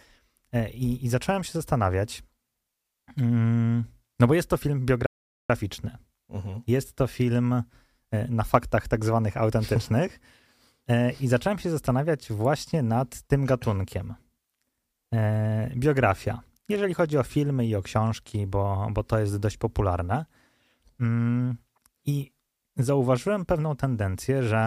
E, I, I, zacząłem się zastanawiać, mm, no bo jest to film biograficzny. Mhm. Jest to film na faktach tak zwanych autentycznych. I zacząłem się zastanawiać właśnie nad tym gatunkiem. Biografia. Jeżeli chodzi o filmy i o książki, bo, bo to jest dość popularne. Mm, I zauważyłem pewną tendencję, że